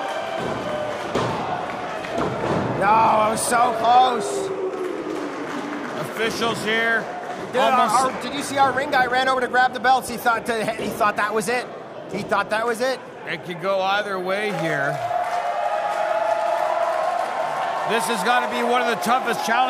No, it was so close. Officials here. our, our, did you see our ring guy ran over to grab the belts? He thought to, he thought that was it. He thought that was it. It could go either way here. This has got to be one of the toughest